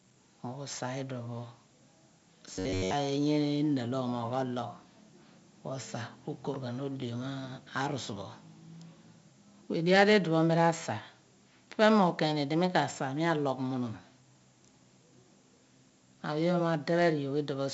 osa idiopho osighe ony ina logh moogh ologh osa okorghan oliom arusupho edighiya di, idipho mi rasa pe moghni di mi ka sa mia logh monon